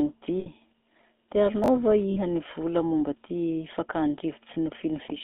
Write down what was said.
ty: tiarinao va iha nivola momba ty fakandrifotsy nofinofinofisinao